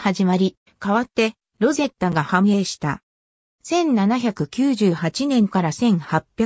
始まり、代わって、ロゼッタが繁栄した。1798年から1801